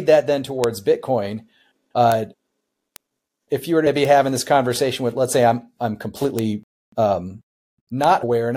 that then towards Bitcoin, uh, if you were to be having this conversation with, let's say, I'm I'm completely um, not aware,